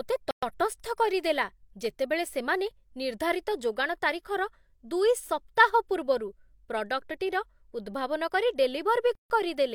ମୋତେ ତଟସ୍ଥ କରିଦେଲା, ଯେତେବେଳେ ସେମାନେ ନିର୍ଦ୍ଧାରିତ ଯୋଗାଣ ତାରିଖର ଦୁଇ ସପ୍ତାହ ପୂର୍ବରୁ ପ୍ରଡ଼କ୍ଟଟିର ଉଦ୍ଭାବନ କରି ଡେଲିଭର୍ ବି କରିଦେଲେ।